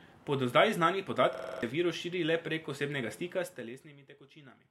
Po do zdaj znanih podatkih se virus širi le prek osebnega stika s telesnimi tekočinami.